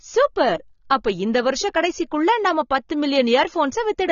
Super! அப்ப இந்த வருஷக் கடைசிக்குள்ள நாம பத்து மில்லியன் இயர்ஃபோன்ஸ